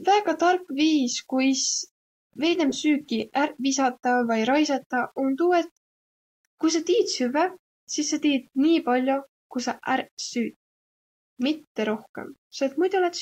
väega tark viis, kuis veidemb süüki ärq visadaq vai raisadaq, om tuu, et ku sa tiit süvväq, sis sa tiit niipall'o, ku sa ärq süüt.